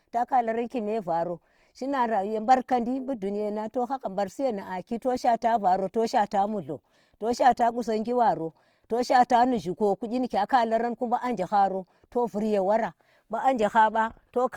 ta khalaran kike varo, shina rayuwe markandi bu duniye ag to han ha bar ni aki to shaata varo, to shaata mullho, to shaata varo, to shaata mullho to shaata qusonggi waro, to shata nu zyikoku kyi nike bu a khala kaku, bu aje hharo, to vurye wora bu aje hhaba, to